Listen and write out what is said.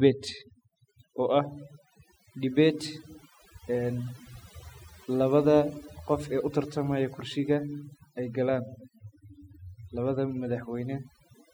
debate oo ah debate een labada qof ee u tartamaya kursiga ay galaan labada madaxweyne